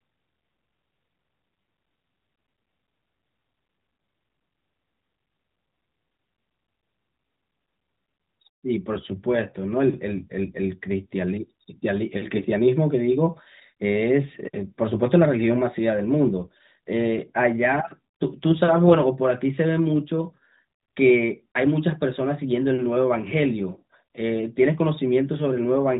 Y por supuesto, ¿no? El, el, el, el cristiali- cristiali- el cristianismo que digo es, eh, por supuesto, la religión más seguida del mundo. Eh, allá, tú, tú sabes, bueno, o por aquí se ve mucho que hay muchas personas siguiendo el nuevo evangelio. Eh, ¿tienes conocimiento sobre el nuevo